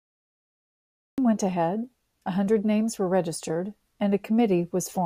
went ahead, a hundred names were registered and a committee was